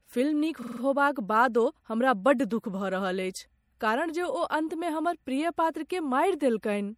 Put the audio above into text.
Film नीक होएबाक बादो हमरा बड्ड दुख भऽ रहल अछि कारण जे ओ अन्तमे हमर प्रिय पात्र केँ मारि देलकनि ।